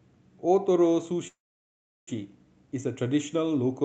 Ootoro Sushi is a traditional local